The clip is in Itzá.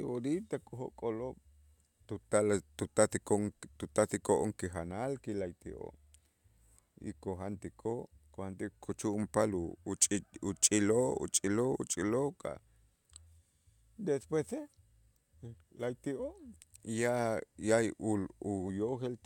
orita kujok'oloo' tutale tutasikon tutasiko'on kijanal ti la'ayti'oo' y kujantikoo' kuchu'unpal u- uchi uch'iloo', uch'iloo', uch'iloo', despuese la'ayti'oo' ya ya uyojeltikoo'